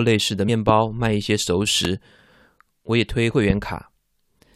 类似的面包，卖一些熟食，我也推会员卡。”